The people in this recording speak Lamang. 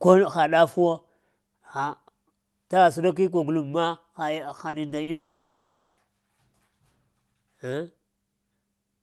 ko, ha dafuwo, ha təgha səɗoko wuka guɗuma ha-haɗi nda eh